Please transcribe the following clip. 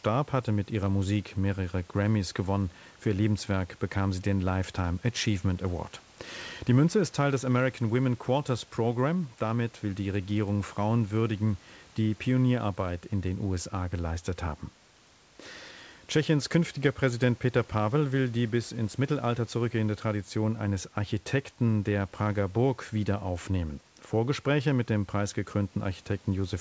starb, hatte mit ihrer Musik mehrere Grammys gewonnen. Für ihr Lebenswerk bekam sie den Lifetime Achievement Award. Die Münze ist Teil des American Women Quarters Program. Damit will die Regierung Frauen würdigen, die Pionierarbeit in den USA geleistet haben. Tschechiens künftiger Präsident Peter Pavel will die bis ins Mittelalter zurückgehende Tradition eines Architekten der Prager Burg wieder aufnehmen. Vorgespräche mit dem preisgekrönten Architekten Josef